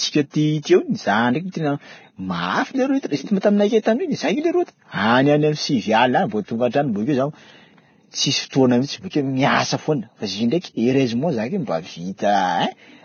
ti- teo iny za ndraiky tena mafy leroa t- izitima taminakay tamin'iny za nge leroa any any am'sivy alina any vao tonga an-trano bôkeo zaho tsisy fotoana mihotsy bakeo miasa foana fa zio ndraiky heureusement zaka io mba vita ein